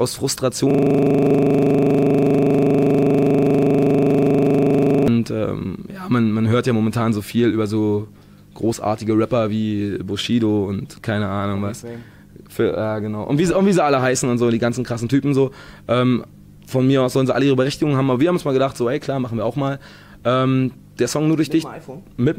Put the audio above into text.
aus Frustration Und ähm, ja, man, man hört ja momentan so viel über so großartige Rapper wie Bushido und keine Ahnung was. Für, äh, genau. Und wie, und wie sie alle heißen und so, die ganzen krassen Typen so. Ähm, von mir aus sollen sie alle ihre Berechtigung haben, aber wir haben uns mal gedacht, so, ey, klar, machen wir auch mal. Ähm, der Song nur durch mit dich. Dem iPhone? Mit,